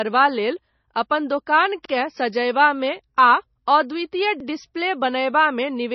करबा लेल, अपन दोकानकेँ सजयबामे आ अद्वितीय डिस्प्ले बनयबा मे निवेश